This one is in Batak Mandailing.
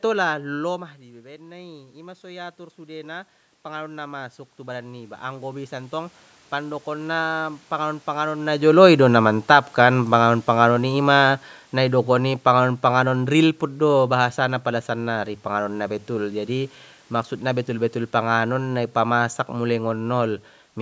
tola lomah de iba iabenna i ima so i atur sudena panganon na masuk tu badan niba anggo bisa ntong pandokonna panganon panganon na jolo i do na mantap kan panganon panganon ima na i dokon i panganon panganon real food bahasa na pala sannari panganon na betul jadi maksudna betul betul panganon na i pamasak mulai ngon nol